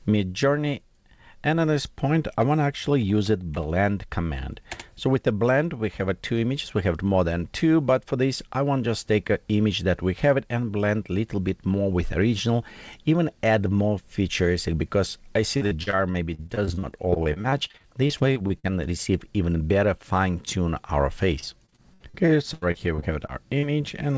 Midjourney. And at this point, I want to actually use it blend command. So with the blend, we have two images. We have more than two, but for this, I want just take an image that we have it and blend little bit more with original, even add more features because I see the jar maybe does not always match. This way we can receive even better fine tune our face. Okay, so right here we have our image and